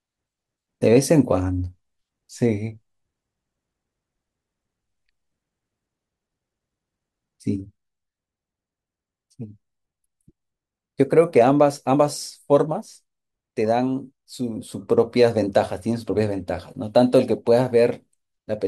de vez en cuando. Sí, sí, sí. Yo creo que ambas, ambas formas te dan su- sus propias ventajas, tienen sus propias ventajas, ¿no? Tanto el que puedas ver la